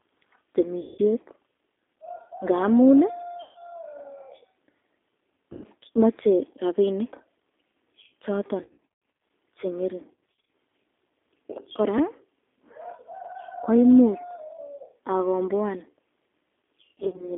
temisyet ngamun mache rapinik choton chengering ,koraa